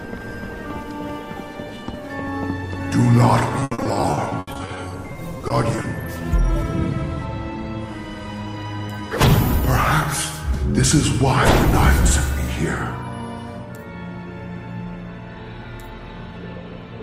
Do not be alarmed, Guardian. Perhaps this is why the knights